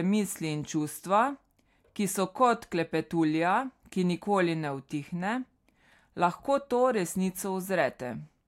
misli in čustva, ki so kot klepetulja, ki nikoli ne utihne, lahko to resnico uzrete.